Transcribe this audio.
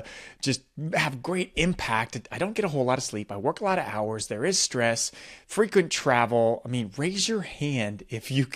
just have great impact. I don't get a whole lot of sleep. I work a lot of hours. There is stress, frequent travel. I mean, raise your hand if you